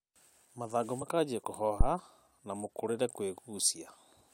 mathangũ makanjĩa kũhoha na mũkũrĩre kũĩgũcĩa